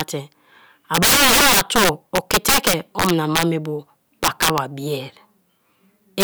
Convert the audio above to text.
amo omna tuo oki te ke omni ama bu pakaba biie,